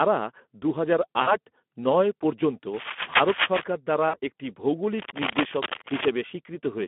তারা দুহাজার আট নয় পর্যন্ত ভারত সরকার দ্বারা একটি ভৌগোলিক নির্দেশক হিসাবে স্বীকৃত